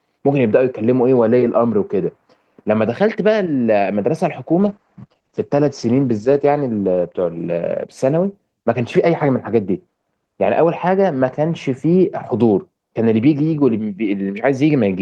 ممكن يبداوا يتكلموا ايه ولي الامر وكده لما دخلت بقى المدرسه الحكومه في الثلاث سنين بالذات يعني ال- بتوع ال- الثانوي ما كانش في اي حاجه من الحاجات دي يعني اول حاجه ما كانش فيه حضور كان اللي بيجي يجي واللي بي- اللي مش عايز يجي ما